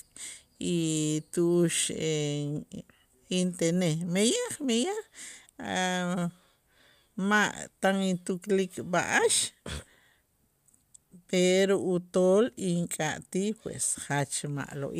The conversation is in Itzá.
y tu'ux intenej meyaj meyaj a' ma' tan intuklik b'a'ax pero utool ink'atij pues jach ma'lo'il.